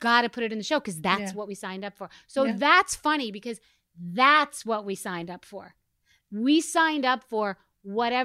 got to put it in the show because that's yeah. what we signed up for. So yeah. that's funny because that's what we signed up for. We signed up for whatever